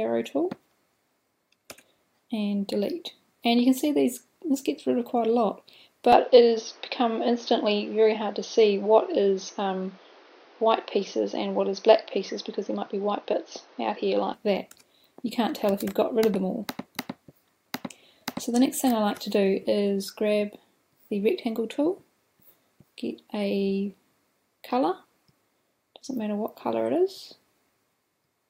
arrow tool and delete. And you can see these this gets rid of quite a lot but it has become instantly very hard to see what is um, white pieces and what is black pieces because there might be white bits out here like that. You can't tell if you've got rid of them all. So the next thing I like to do is grab the rectangle tool, get a colour, doesn't matter what colour it is,